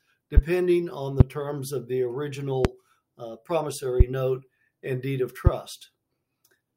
depending on the terms of the original uh, promissory note and deed of trust.